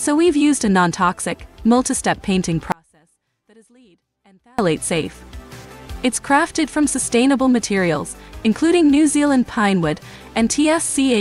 so we've used a non-toxic, multi-step painting phthalate safe. It's crafted from sustainable materials, including New Zealand pine wood and TSCA-compliant